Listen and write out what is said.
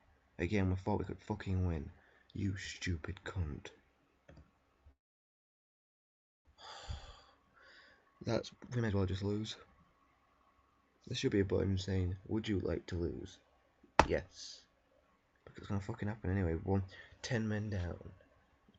Again, we thought we could fucking win. You stupid cunt. That's... We may as well just lose. There should be a button saying, would you like to lose? Yes. Because it's gonna fucking happen anyway. One, ten men down